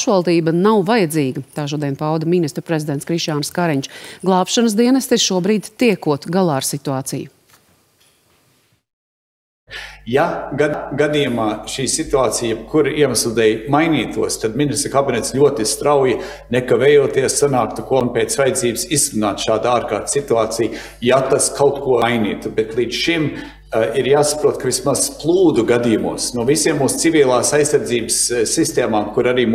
pašvaldība, nav vajadzīga. Tā šodien pauda ministra prezidents Krišāns Kariņš. Glābšanas dienesti šobrīd tiekot galā ar situāciju. Ja gadījumā šī situācija, jebkura iemesla dēļ, mainītos, tad ministra kabinets ļoti strauji, nekavējoties, sanāktu kopā un pēc vajadzības izsnāktu šādu ārkārtas situāciju, ja tas kaut ko mainītu. Bet līdz šim eh, ir jāsaprot, ka vismaz plūdu gadījumos no visiem mūsu civilās aizsardzības eh, sistēmām, kur arī